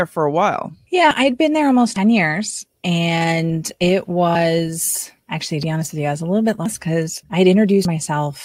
for a while? Yeah, I'd been there almost 10 years and it was actually to be honest with you, I was a little bit lost cuz I'd introduced myself